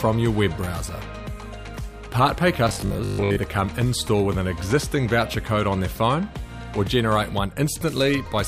from your web browser. PartPay customers will either come in store with an existing voucher code on their phone or generate one instantly by